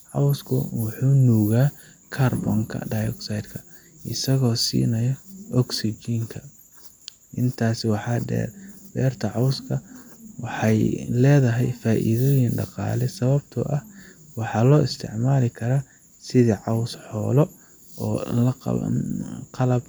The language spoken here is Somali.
coosku wuxuu nuuga carbon dioxide asaga oo sinaayo oxygen intaasi waxaa deer, beerta cooska waxeey ledahay faaidoyin daqaale sababta oo ah waxaa loo isticmaali karaa coos xoolo.